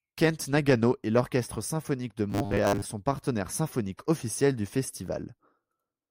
Kent Nagano et l’Orchestre symphonique de Montréal sont partenaires symphoniques officiels du Festival.